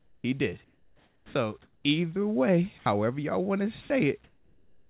He did. So either way, however y'all want to say it,